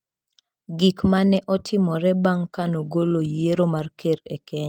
Gik ma ne Otimore Bang ' Ka Nogolo Yiero mar Ker e Kenya